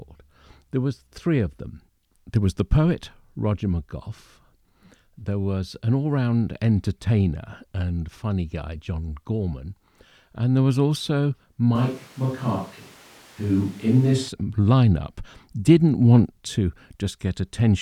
There was three of them. There was the poet Roger McGough, there was an all round entertainer and funny guy, John Gorman, and there was also Mike McCartney, who in this lineup didn't want to just get attention